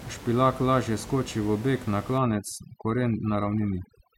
Špilak lažje skoči v beg na klanec, Koren na ravnini.